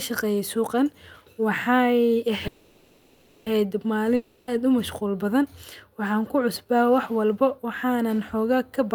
kashaqeyo suqan wexey ehed malin aad umashqul badan waxa kcusba wax walbo waxana xoga